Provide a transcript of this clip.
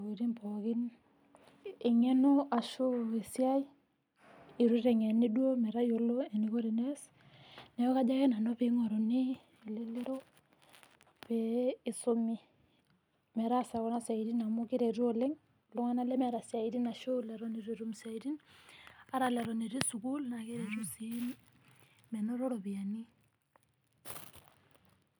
intokitin pookin ing'eno ashu esiai ,eitu eiteng'eni duo metayolo eneiko teneyaas nekau kajo ake nanu peyie eing'oruni ilelero pee eisumie metaasa kuna siaitin amu eretisho oleng iltungana lemeeta siatin ashu leton eitu etum siatin, ata leton etii sukuul naa keretu sii menoto iropiyiani.